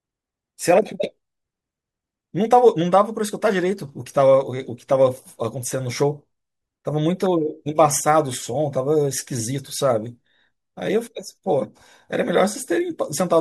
Se ela tiver- não tava, não dava para escutar direito o que tava, o, o que tava acontecendo no show. Tava muito embaçado o som, tava esquisito, sabe? Aí eu falei assim, pô, era melhor vocês terem pa- sentado